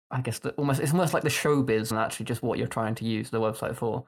I guess the, almost it's almost like the showbiz than actually just what you're trying to use the website for.